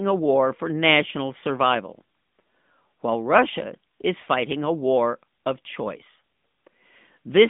a war for national survival, while Russia is fighting a war of choice. This